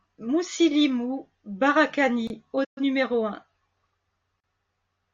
MOUSSILIMOU BARAKANI au numéro un